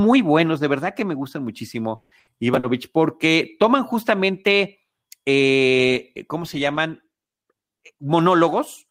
muy buenos, de verdad que me gustan muchísimo, Ivanovich, porque toman justamente, eh, ¿cómo se llaman? Monólogos,